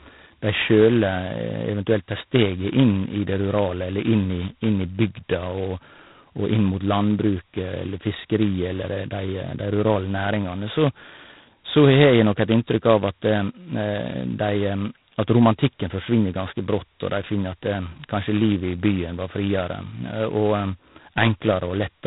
de sjøl eventuelt tar steget inn i det rurale eller inn i inn i bygda og og inn mot landbruket eller fiskeriet eller de de rurale næringene, så så har jeg nok et inntrykk av at de at romantikken forsvinner ganske brått, og de finner at kanskje livet i byen var friere og enklere og lettere